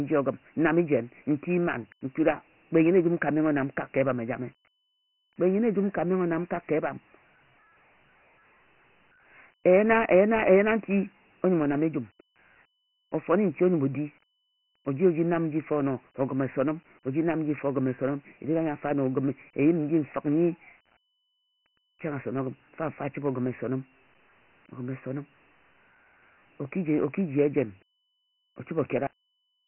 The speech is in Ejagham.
ji o gim n name jen? Nti mman kpe nnyene ejum n ka nam n kak ka ebham ejame, kpe nnyen ejum n ka menghe o nam ejum. E yena nti, o nyim o nam ejum. O fonie nti o nyim o di. O ji o ji nam nji mfono ogim esonim. Erik aji nfik nyi chang a sona ogim. Mfa mfa ogim esonim ogim esonim. O ki ji ejen o chebhe o kera